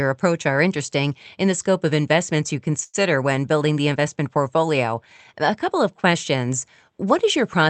your approach are interesting in the scope of investments you consider when building the investment portfolio. A couple of questions. What is your process